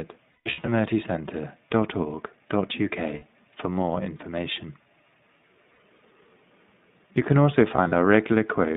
krishnamurticentre.org.uk for more information. You can also find our regular quotes